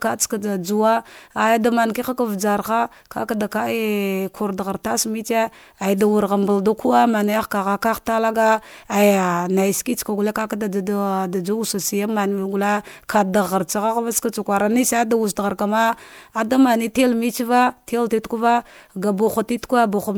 vadakada juwa aya damanki haka vajarha kakada ke'e kurdagha tasmbetse aya dawarambadul kade manyah kagha katsa talaga ah naishitsa gute dai da juwwusa shiye manewagule kada ghartsava vatsa tsakwa ra zadargharkama kdamame tilmetsiva til titegueva ga buha titigue buhumetse